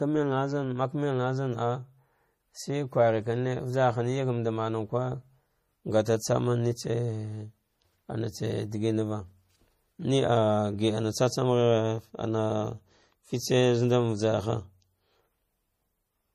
kamelnane mak melnana zamaah shikwarekane vasahana yegmela mua kure nhate tsame natse antes diganava nah gidana tsa tsam gheghe ana fetes zamdon mba vajarha